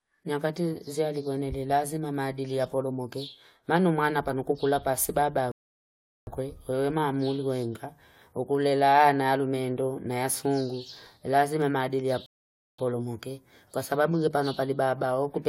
Ni wakati ziya eneli, ilazima madili ya polomoke. Manumwana panukukula pasibaba kwe. Wewe mamuli gwenga. Ukulelaa na alu mendo, na yasungu. Ilazima madili ya polomoke. Kwasababu kwe panopali baba oku,